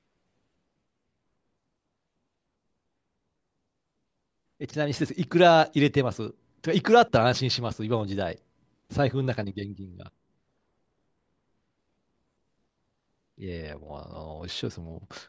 えちなみに施設、いくら入れてますてかいくらあったら安心します、今の時代。財布の中に現金が。いやいや、もうあの、一緒です。も